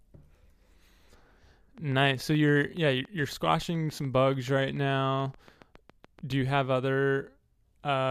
nice. So you're yeah you're squashing some bugs right now. Do you have other uh,